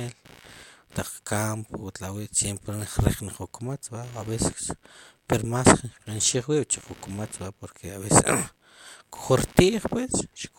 taq campo tawi' siemore ne qriiq jun kmatz a veces pero mas kinxijwib' chij jun kmatz porque a veces kujurtij pues